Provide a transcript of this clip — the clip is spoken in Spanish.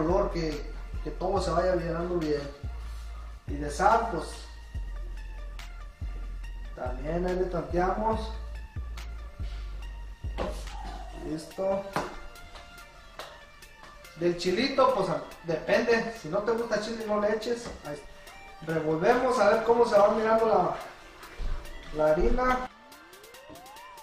color, que, que todo se vaya llenando bien. Y de sal, pues, también ahí le tanteamos. Listo. Del chilito, pues depende. Si no te gusta chile, no le eches. Ahí revolvemos a ver cómo se va mirando la, la harina